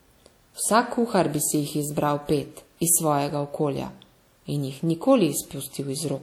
Vsak kuhar bi si jih izbral pet, iz svojega okolja, in jih nikoli izpustil iz